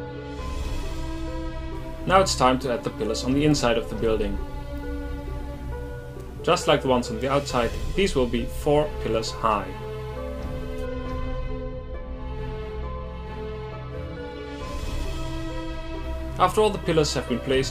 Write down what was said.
Now it's time to add the pillars on the inside of the building. Just like the ones on the outside, these will be 4 pillars high. After all the pillars have been placed,